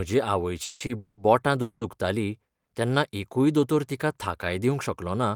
म्हजे आवयचीं बोटां दुखताली तेन्ना एकूय दोतोर तिका थाकाय दिवंक शकलो ना